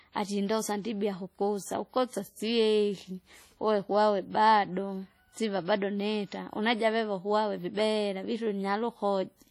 Atie indosa ndibia kukusa ukotsa siehi, uwe kuawe bado, siva bado niita unajavevo kuawe vibera vitu unyalukoje.